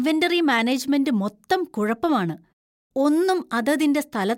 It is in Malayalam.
ഇൻവെന്‍ററി മാനേജ്‌മെന്‍റ് മൊത്തം കുഴപ്പമാണ്. ഒന്നും അതതിന്‍റെ സ്ഥലത്തല്ല